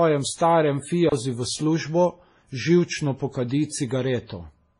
svojem starem fiatu vozi v službo, živčno pokadi cigareto.